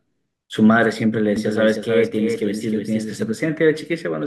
su madre siempre le decía, ¿sabes qué? Tienes que vestirte, tienes que ser presente. Y la chica dice, bueno,